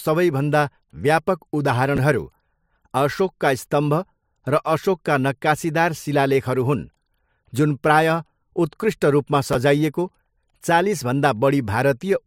सबैभन्दा व्यापक उदाहरणहरू अशोकका स्तम्भ र अशोकका नक्कासीदार शिलालेखहरू हुन्, जुन प्रायः उत्कृष्ट रूपमा सजाइएको, चालिसभन्दा बढी भारतीय